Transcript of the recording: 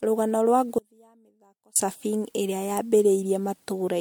Rũgano rwa ngũthi ‘Surfing’ ĩrĩa yambĩrĩirie matũra-inĩ